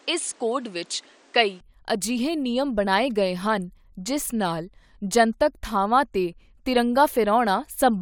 ਇਸ ਕੋਡ ਵਿੱਚ ਕਈ ਅਜਿਹੇ ਨਿਯਮ ਬਣਾਏ ਗਏ ਹਨ ਜਿਸ ਨਾਲ ਜਨਤਕ ਥਾਵਾਂ ਤੇ ਤਿਰੰਗਾ ਫਹਿਰਾਉਣਾ ਸੰਭਵ